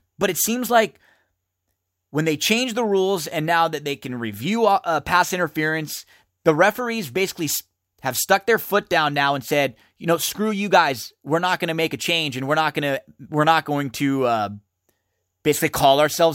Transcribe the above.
But it seems like when they changed the rules and now that they can review uh, uh pass interference, the referees basically have stuck their foot down now and said, you know, screw you guys. We're not going to make a change and we're not going to we're not going to uh, basically call ourselves